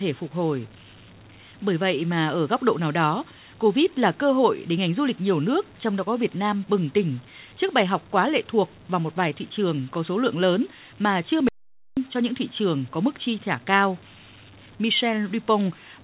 thể phục hồi. Bởi vậy mà ở góc độ nào đó, Covid là cơ hội để ngành du lịch nhiều nước, trong đó có Việt Nam bừng tỉnh trước bài học quá lệ thuộc vào một vài thị trường có số lượng lớn mà chưa mấy cho những thị trường có mức chi trả cao. Michel Dupont,